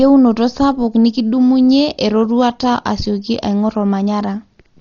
eyieunoto sapuk nikidumunyie eroruata asioki aingorr olmanyara.